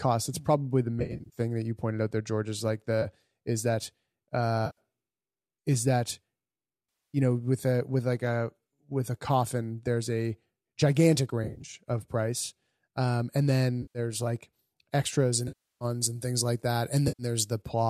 cost it's probably the main thing that you pointed out there George is like the is that uh is that you know with a with like a with a coffin there's a gigantic range of price um and then there's like extras and add-ons and things like that and there's the plot